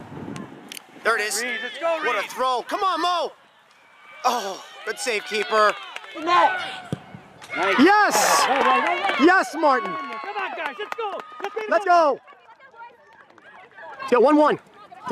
There it is. Reed, let's go, Reed. What a throw. Come on, Mo. Oh, good save, keeper. Nice. Yes! yes, Martin! Come on, guys, let's go! Let's, let's go! Let's go, 1-1. 10